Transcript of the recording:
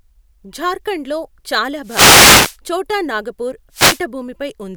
జార్ఖండ్ లో చాలా భాగం ఛోటా నాగపూర్ పీఠభూమిపై